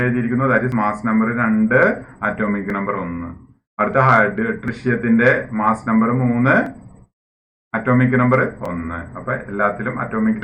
എഴുതിയിരിക്കുന്നു that mass number രണ്ട് atomic number ഒന്ന് അടുത്ത ട്രിഷ്യത്തിന്റെ മാസ് നമ്പർ മൂന്ന് അറ്റോമിക് നമ്പർ ഒന്ന് അപ്പൊ എല്ലാത്തിലും അറ്റോമിക്